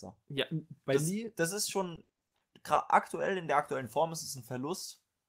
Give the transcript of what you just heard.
Ja, bei das, Lee. Das ist schon, aktuell in der aktuellen Form ist es ein Verlust,